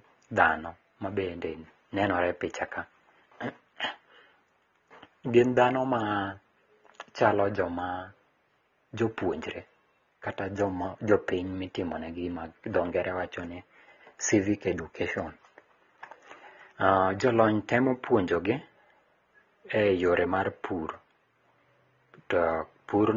dhano mabende nenore e pichaka. Gin dhano ma chalo joma jopuonjre kata jopiny mitimonegi gi dho ngere wacho ni civic education. Jo lony temo puonjogi e yore mar pur to pur